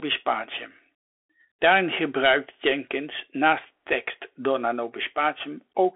Pacem. Daarin gebruikt Jenkins naast tekst door Nanobe ook